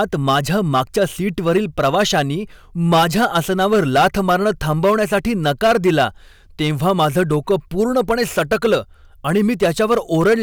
माझ्या मागच्या सीटवरील प्रवाशानी माझ्या आसनावर लाथ मारणं थांबवण्यासाठी नकार दिला तेव्हा माझं डोकं पूर्णपणे सटकलं आणि मी त्याच्यावर ओरडले.